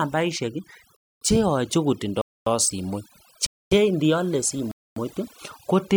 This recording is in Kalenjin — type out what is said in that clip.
numbaishek cheyache koitindoi simoit chendiyole simoit